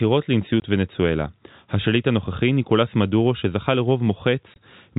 הבחירות לנשיאות ונצואלה. השליט הנוכחי, ניקולס מדורו, שזכה לרוב מוחץ,